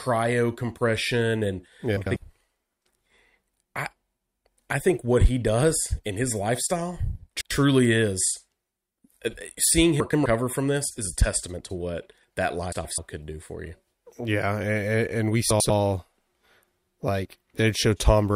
cryo compression and yeah. I I think what he does in his lifestyle truly is uh, seeing him recover from this is a testament to what that lifestyle could do for you. Yeah, and, and we saw like they'd show Tom